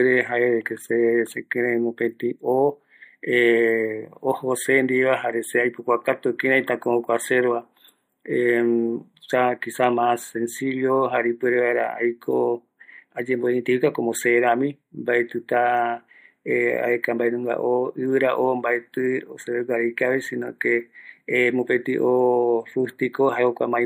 jaeva de que sekïrëï mopetï oo ojo se ndiveva jare ser aipokuakatu kiraitako jokua serova, esa, quisas mas cencillo ipuere vaera aiko, ayembo identifica como se rami, mbaetïta, aeka mbaenunga oo, ivira oo seveguara mbaeti ikavi, si no que mopeti o rustico, jae jokua mas